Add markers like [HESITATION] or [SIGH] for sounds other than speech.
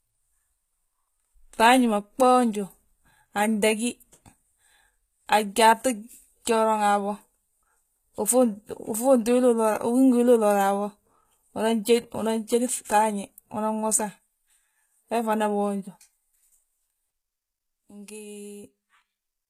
Gŧafñi ma gboonju a gdagí, a gyaaŧi gjooraŋ habo. Ufuuŋti, ugí ngi wili ulori habo, unan jéd, unan jédi fŧafñe unan wosa, we fana boonju ngi. [HESITATION]